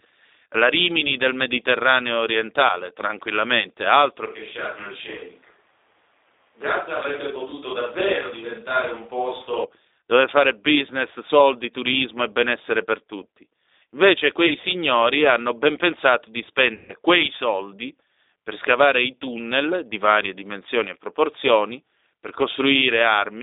la Rimini del Mediterraneo orientale, tranquillamente, altro che Sharm el Sheikh. Gaza avrebbe potuto davvero diventare un posto dove fare business, soldi, turismo e benessere per tutti. Invece quei signori hanno ben pensato di spendere quei soldi per scavare i tunnel di varie dimensioni e proporzioni, per costruire armi,